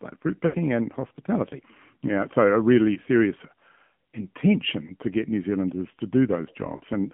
like fruit picking and hospitality. Yeah, so a really serious intention to get New Zealanders to do those jobs, and